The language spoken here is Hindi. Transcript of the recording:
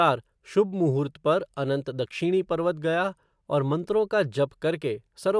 शुभमुहूर्त पर, अनंत दक्षिणी पर्वत गया, और मंत्रों का जप करके,